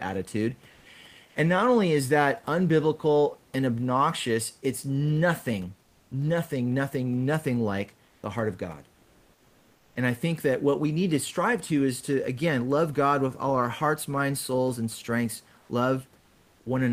attitude. And not only is that unbiblical and obnoxious, it's nothing, nothing, nothing, nothing like the heart of God. And I think that what we need to strive to is to, again, love God with all our hearts, minds, souls, and strengths. Love one